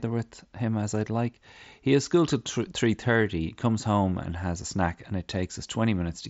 with him as I'd like. He has school till 3:30, comes home and has a snack and it takes us 20 minutes to